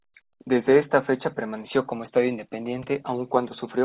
Desde esta fecha permaneció como estado independiente aun cuando sufrió